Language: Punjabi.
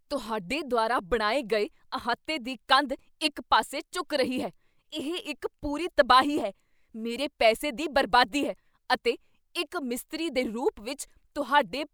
ਤੁਹਾਡੇ ਦੁਆਰਾ ਬਣਾਏ ਗਏ ਅਹਾਤੇ ਦੀ ਕੰਧ ਇੱਕ ਪਾਸੇ ਝੁਕ ਰਹੀ ਹੈ ਇਹ ਇੱਕ ਪੂਰੀ ਤਬਾਹੀ ਹੈ, ਮੇਰੇ ਪੈਸੇ ਦੀ ਬਰਬਾਦੀ ਹੈ, ਅਤੇ ਇੱਕ ਮਿਸਤਰੀ ਦੇ ਰੂਪ ਵਿੱਚ ਤੁਹਾਡੇ